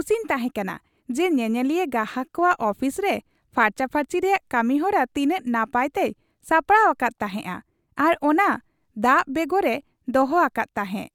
ᱠᱩᱥᱤᱧ ᱛᱟᱦᱮᱸᱠᱟᱱᱟ ᱡᱮ ᱧᱮᱧᱮᱞᱤᱭᱟᱹ ᱜᱟᱦᱟᱠ ᱠᱚᱣᱟᱜ ᱚᱯᱷᱤᱥ ᱨᱮ ᱯᱷᱟᱨᱪᱟᱼᱯᱷᱟᱹᱨᱪᱤ ᱨᱮᱭᱟᱜ ᱠᱟᱹᱢᱤᱦᱚᱨᱟ ᱛᱤᱱᱟᱹᱜ ᱱᱟᱯᱟᱭ ᱛᱮᱭ ᱥᱟᱯᱲᱟᱣ ᱟᱠᱟᱫ ᱛᱟᱦᱮᱸᱜᱼᱟ ᱟᱨ ᱚᱱᱟ ᱫᱟᱜᱽ ᱵᱮᱜᱚᱨᱮ ᱫᱚᱦᱚ ᱟᱠᱟᱫ ᱛᱟᱦᱮᱸᱜ ᱾